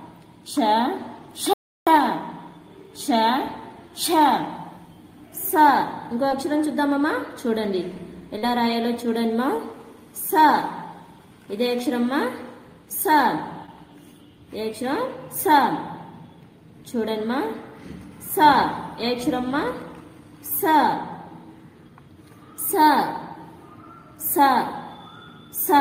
షా షా షా షా సా ఇంకో అక్షరం చూద్దామమ్మా చూడండి ఎలా రాయాలో చూడండి మా స ఇదే అక్షరమ్మా స ఏ అక్షరం స చూడమ్మా స ఏ అక్షరమ్మా స స స స